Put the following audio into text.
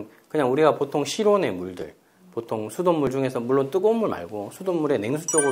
그냥 우리가 보통 실온의 물들 보통 수돗물 중에서 물론 뜨거운 물 말고 수돗물에 냉수 쪽으로